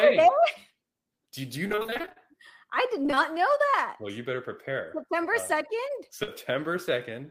Saturday? Bay. Did you know that? I did not know that. Well, you better prepare. September uh, 2nd? September 2nd,